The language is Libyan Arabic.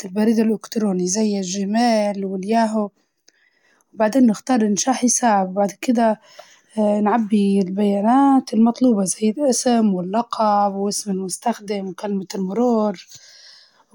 بريد إلكتروني زي الجيميل، بعدين تضغط علي إنشاء حساب، وتحط إسمك وإسم المستخدم اللي تبيه،